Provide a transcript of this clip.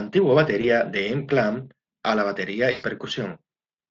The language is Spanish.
antiguo batería de M-Clan, a la batería percusión.